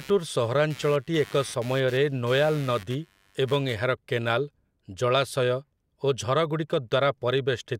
ସହରାଞ୍ଚଳଟି ଏକ ସମୟରେ ନୋୟାଲ ନଦୀ ଏବଂ ଏହାର କେନାଲ, ଜଳାଶୟ ଓ ଝରଗୁଡ଼ିକ ଦ୍ୱାରା ପରିବେଷ୍ଟିତ